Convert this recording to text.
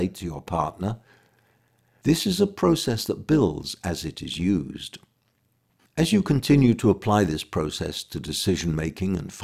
to your partner. This is a process that builds as it is used. As you continue to apply this process to decision making and